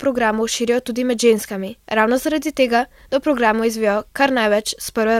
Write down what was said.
programu širijo tudi med ženskami ravno zaradi tega, da o programu izvejo kar največ s prve